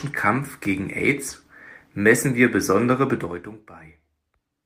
Kampf gegen Aids messen wir besondere Bedeutung bei.